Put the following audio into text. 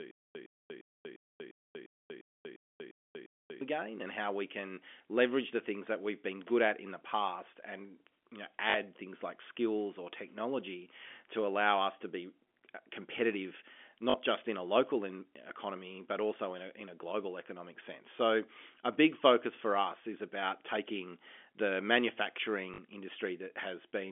again, and how we can leverage the things that we've been good at in the past and you know add things like skills or technology to allow us to be competitive, not just in a local in economy, but also in a, in a global economic sense. So, a big focus for us is about taking the manufacturing industry that has been